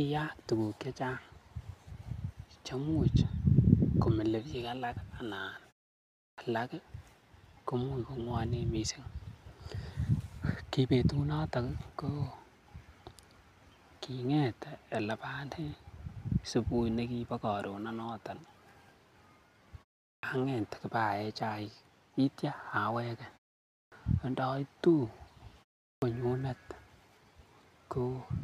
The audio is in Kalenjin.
kiyaak tuguk che chang chemuch komile biik alak anan alak koimuch kong'wonen mising. Kibetunoto ko king'et ele bo ane subui ne kibo karononoto ang'et iba ae chaik kitya awege. Ndoitu konyunet ko